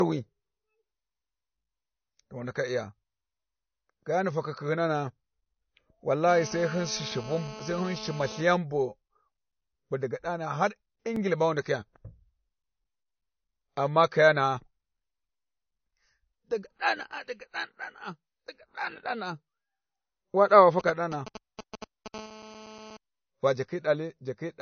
ngarwi to wu ndaka iya- a- Kayani fakakhi hyinana a wallahi sai hyun si shivin sai hyi si mathi yan bubu da ga da na a daga dana dana`a daga dana dana`a wa da wa faka dana`a wa da wa faka dana`a va jakhi dalli ``jakhin